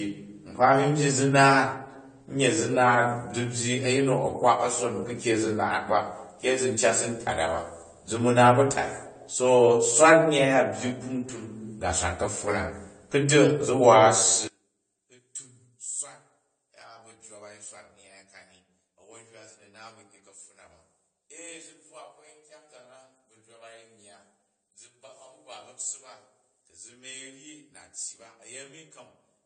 yyit nkpa a̱mi n byyi zi n naat, nya zi naat, zi byyi a̱yin nu a̱ kwak ku ke zi naat ba, ke zi cat si n tat a ba zi nu naat ba̱ tai so swat nnyyai ya byyi kpuntung ga swat ka̱pfun na, ku̱ du̱ zi wa a̱ssi u̱ tun swat a bajju ba, ba yin swat nnyya kani awwon u̱ hywa di zi ni naat bo nyyi kapfun na ba. Ee zi bvwo akwai nkyang zaa na bajj ba, ba yin yya ba bu ba bu tssup a, ku zi me u ryi na tyyi ba uyemi kam